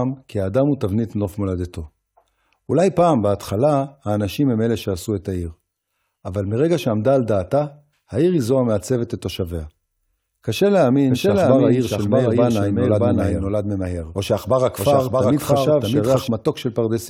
כי האדם הוא תבנית נוף מולדתו. אולי פעם, בהתחלה, האנשים הם אלה שעשו את העיר. אבל מרגע שעמדה על דעתה, העיר היא זו המעצבת את תושביה. קשה להאמין שעכבר העיר של מאיר בנאי נולד ממהר, או שעכבר הכפר תמיד חשב שריח מתוק של פרדסים